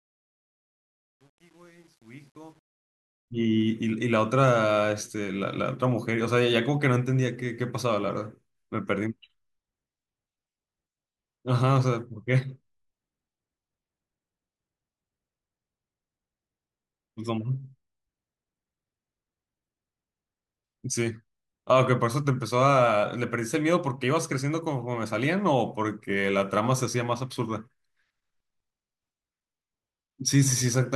este, Chucky, güey, su hijo y, y, y la otra, este, la, la otra mujer. O sea, ya, ya como que no entendía qué, qué pasaba, la verdad. Me perdí. Ajá, o sea, ¿por qué? Pues, no. Sí. Ah, que por eso te empezó a... ¿Le perdiste el miedo porque ibas creciendo conforme salían o porque la trama se hacía más absurda? Sí, sí, sí, exactamente.